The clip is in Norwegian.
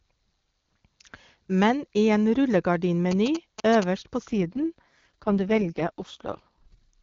Men i en rullegardinmeny øverst på siden kan du velge Oslo.